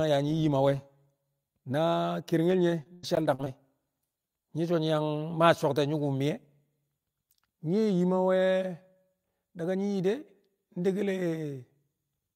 yaa nyi̱ yim a we̱ na kerngel nye̱ na she̱l dagme nyi̱ so̱ nyi̱ yang maa sokte nyu̱ku̱ miye e nye̱ yim a we̱ daga nyi̱ yi de̱ nde